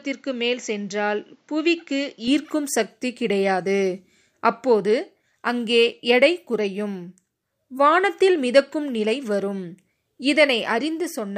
தூரத்திற்கு மேல் சென்றால் புவிக்கு ஈர்க்கும் சக்தி கிடையாது அப்போது அங்கே எடை குறையும் வானத்தில் மிதக்கும் நிலை வரும் இதனை அறிந்து